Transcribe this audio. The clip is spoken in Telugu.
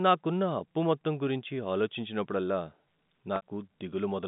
నాకున్న అప్పు మొత్తం గురించి ఆలోచించినప్పుడల్లా నాకు దిగులు